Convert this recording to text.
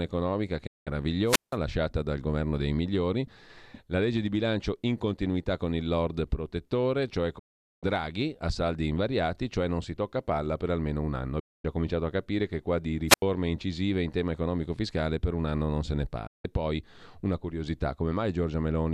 economica che meravigliosa, lasciata dal governo dei migliori, la legge di bilancio in continuità con il Lord protettore, cioè con Draghi a saldi invariati, cioè non si tocca palla per almeno un anno. già cominciato a capire che qua di riforme incisive in tema economico-fiscale per un anno non se ne parla. E poi una curiosità, come mai Giorgia Meloni